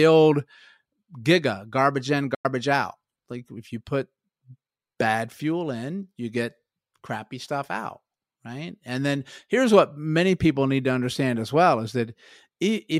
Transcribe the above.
old giga garbage in garbage out. Like if you put bad fuel in, you get crappy stuff out, right? And then here's what many people need to understand as well is that if